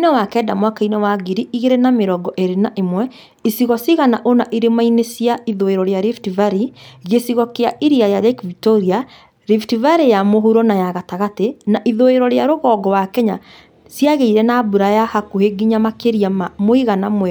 wa kenda mwaka wa ngiri igĩrĩ na mĩrongo ĩrĩ na ĩmwe, icigo cigana ũna irĩma-inĩ cia ithũĩro rĩa Rift Valley, gĩcigo kĩa iria ria Victoria, Rift Valley ya mũhuro nay a gatagatĩ, na ithũiro ya rugongo wa Kenya ciagĩire na mbura ya hakuhĩ nginya makĩria ma mũigana mweri